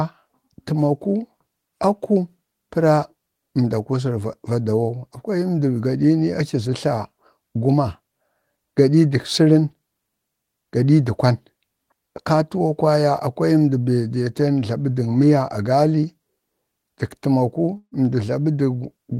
tamakur aku para ndak kuwusər va dawau, akwai ndi gadi ni aci va dawak katla guma, gadi dək səran, gadi dak kwan. kaituwa kwaya akai ndi be deeten tlabu dəg miya a gali dək təmaku ndi tlabu dək əg-əg